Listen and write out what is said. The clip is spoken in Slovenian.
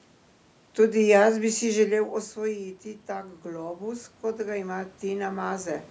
Tudi jaz bi si želel osvojiti tak globus, kot ga ima Tina Maze.